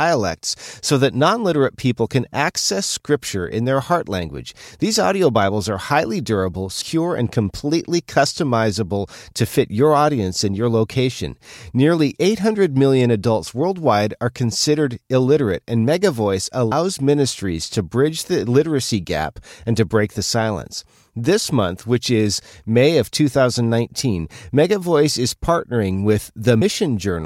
dialects so that non literate people can access Scripture in their heart language. These audio Bibles are highly durable, secure, and completely customizable to fit your audience and your location. Nearly 800 million adults worldwide are considered illiterate, and MegaVoice allows ministries to bridge the literacy gap and to break the silence. This month, which is May of 2019, Mega Voice is partnering with the Mission Journal